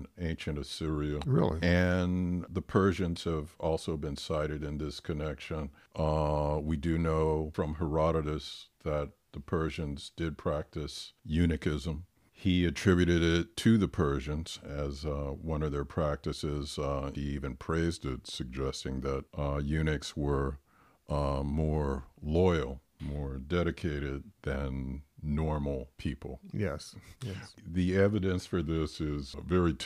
ancient Assyria. Really? And the Persians have also been cited in this connection. Uh, we do know from Herodotus that the Persians did practice eunuchism he attributed it to the Persians as uh, one of their practices. Uh, he even praised it, suggesting that uh, eunuchs were uh, more loyal, more dedicated than normal people. Yes. yes. The evidence for this is very